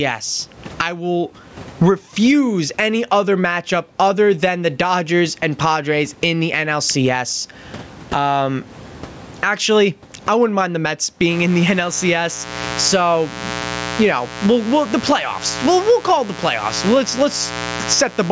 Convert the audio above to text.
I will refuse any other matchup other than the Dodgers and Padres in the NLCS. Um, actually, I wouldn't mind the Mets being in the NLCS. So you know, we'll, we'll the playoffs. We'll we'll call the playoffs. Let's let's set the